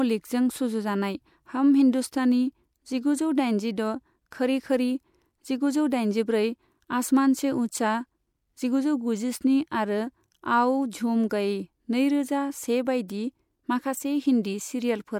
मलिकजों सुजुजानाय 'हम हिंदुस्तानी' जिगुजौ दाइनजिद', 'खरी खरी' जिगुजौ दाइनजिब्रै, 'आसमान से ऊंचा' जिगुजौ गुजिस्नि आरो 'आओ झूम गाए' नैरोजा से बायदि माखासे हिन्दी सिरियालफोराव